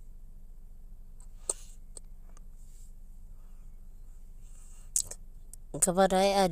gavada ai'adi,